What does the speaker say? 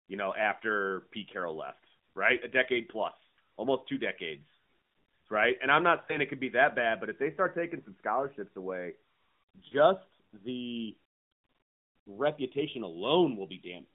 you know, after Pete Carroll left, right? A decade plus, almost two decades. Right. And I'm not it could be that bad, but if they start taking some scholarships away, just the reputation alone will be damaged.